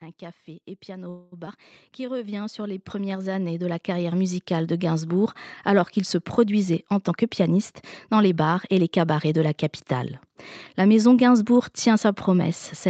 un café et piano bar qui revient sur les premières années de la carrière musicale de Gainsbourg alors qu'il se produisait en tant que pianiste dans les bars et les cabarets de la capitale. La maison Gainsbourg tient sa promesse, celle